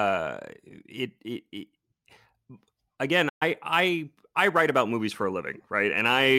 Uh, it, it, it again. I I I write about movies for a living, right? And I